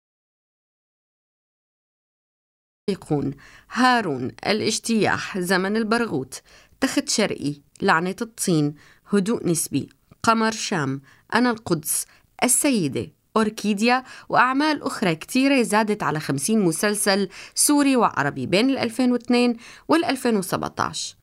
المارقون هارون الاجتياح زمن البرغوث تخت شرقي لعنة الطين هدوء نسبي قمر شام أنا القدس السيدة أوركيديا وأعمال أخرى كثيرة زادت على خمسين مسلسل سوري وعربي بين 2002 وال 2017